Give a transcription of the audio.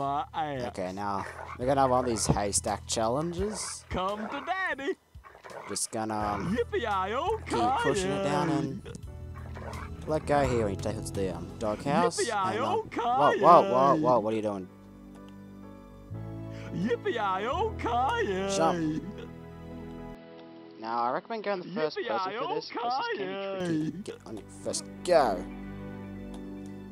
my ass. Okay, now we're gonna have all these haystack challenges. Come to daddy. Just gonna um, keep pushing it down and let go here when you take it to the um, doghouse. whoa, whoa, whoa, whoa! What are you doing? yippee i oh Kaya! Jump. Now, I recommend going the first person for this, because this can be tricky. Get on it first. Go!